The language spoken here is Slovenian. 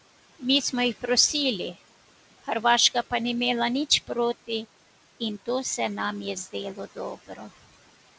Mi smo jih prosili, Hrvaška pa ni imela nič proti in to se nam je zdelo dobro.